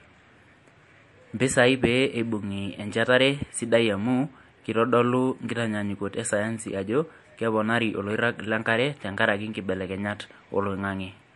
Mpisai pee eibungi enchetare siadi amu keitodolu nkitanyaanyukot e sayansi ajo keponari oloirag lenkare tenkaraki nkibelekenyat oloingange.